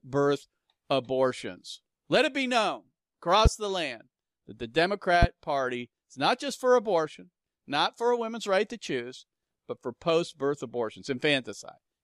birth abortions. Let it be known across the land that the Democrat Party is not just for abortion, not for a woman's right to choose, but for post birth abortions, infanticide,